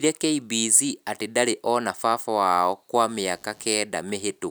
KBC atĩ ndarĩ ona baba wao kwa mĩaka kenda mĩhĩtũku.